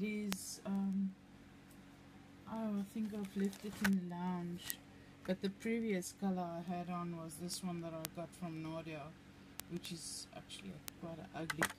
is, um, oh, I think I've left it in the lounge. But the previous color I had on was this one that I got from Nordia, which is actually quite an ugly